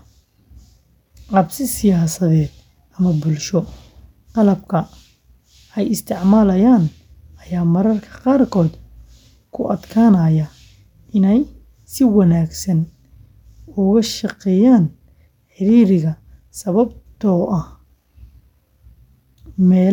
cabsi siyaasadeed ama bulsho. Qalabka ay isticmaalayaan ayaa mararka qaarkood ku adkaanaya inay si wanaagsan uga shaqeeyaan ciriiriga sababtoo ah meelaha